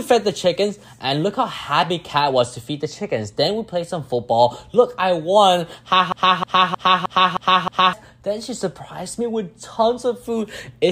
fed the chickens and look how happy Cat was to feed the chickens. Then we played some football. Look, I won. Haha, Then she surprised me with tons of food.